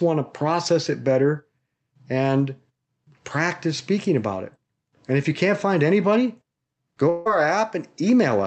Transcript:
want to process it better and practice speaking about it. And if you can't find anybody, go our app and email